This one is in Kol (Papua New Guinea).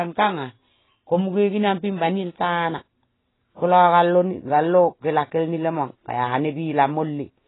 kangkang-a ko muge geniong ping baniel tana kola galo kelakel ne lemong ka ane bela mole